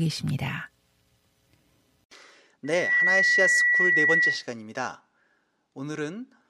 계십니다. 네, 하나의 씨앗 스쿨 네 번째 시간입니다. 오늘은